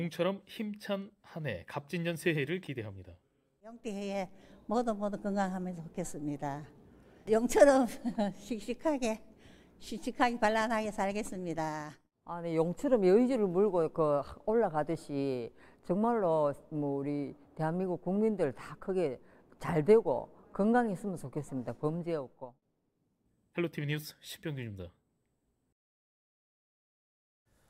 용처럼 힘찬 한해 갑진년 새해를 기대합니다. 영띠해에 모두 모두 건강하면 좋겠습니다. 용처럼 씩씩하게 씩씩하게 발란하게 살겠습니다. 아, 네, 용처럼 여의주를 물고 그 올라가듯이 정말로 뭐 우리 대한민국 국민들 다 크게 잘 되고 건강했으면 좋겠습니다. 범죄 없고. 헬로티비 뉴스 신병준입니다.